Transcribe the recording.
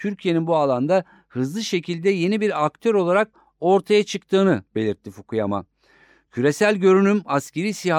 Türkiye'nin bu alanda hızlı şekilde yeni bir aktör olarak ortaya çıktığını belirtti Fukuyama. Küresel görünüm askeri sihalar